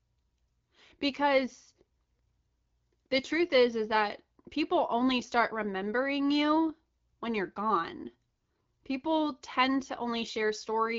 because the truth is is that people only start remembering you when you're gone. People tend to only share stories